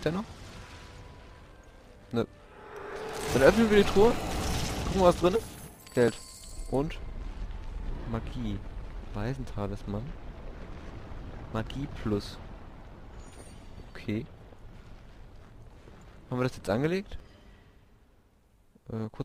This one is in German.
er noch? Nö. Dann öffnen wir die Truhe. Gucken was drin ist. Geld. Und? Magie. Weisentalisman. Magie plus. Okay. Haben wir das jetzt angelegt? Äh, kurze